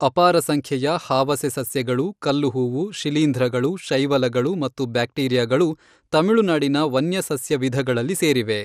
ಅಪಾರ ಸಂಖ್ಯೆಯ ಹಾವಸೆಸಸ್ಯಗಳು, ಕಲ್ಲುಹೂವು, ಶಿಲೀಂಧ್ರಗಳು, ಶೈವಲಗಳು ಮತ್ತು ಬ್ಯಾಕ್ಟೀರಿಯಾಗಳು ತಮಿಳುನಾಡಿನ ವನ್ಯ ಸಸ್ಯ ವಿಧಗಳಲ್ಲಿ ಸೇರಿವೆ.